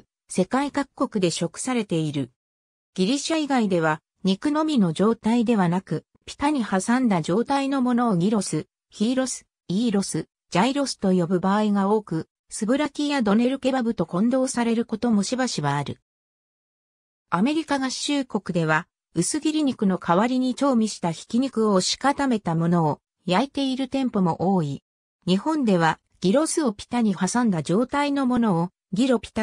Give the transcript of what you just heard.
世界各国で食されている。ギリシャ以外では、肉のみの状態ではなく、ピタに挟んだ状態のものをギロス、ヒーロス、イーロス、ジャイロスと呼ぶ場合が多く、スブラキやドネルケバブと混同されることもしばしばある。アメリカ合衆国では、薄切り肉の代わりに調味したひき肉を押し固めたものを焼いている店舗も多い。日本ではギロスをピタに挟んだ状態のものをギロピタ